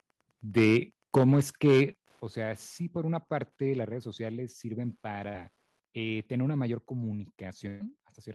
de cómo es que, o sea, sí por una parte las redes sociales sirven para eh, tener una mayor comunicación hasta cierto